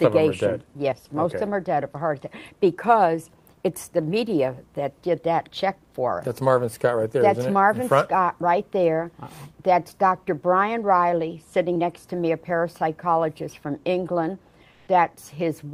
investigation. Most yes, most okay. of them are dead of a heart attack because it's the media that did that check for us. That's Marvin Scott right there. That's Marvin Scott right there. Uh That's Dr. Brian Riley sitting next to me, a parapsychologist from England. That's his